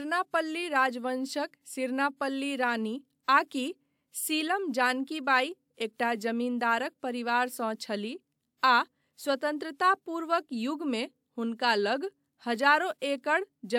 सिरनापल्ली राजवंशक सिरनापल्ली रानी आकि सीलम जानकी बाई एकटा जमींदार परिवारसँ छलीह आ स्वतन्त्रता पूर्वक युगमे हुनका लग हजारो एकड़